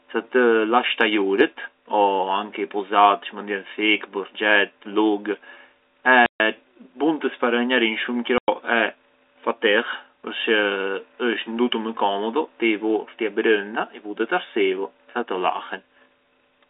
sa të lash tajurët o anki puzat çë mënd jenë thikë, burxhet, lugë e bunë të sparanjarinj shumë qëro e fatih, përçë isht ndutu më komodu, ti i vu ktie brënda, i vu u detersivu e ato lahen.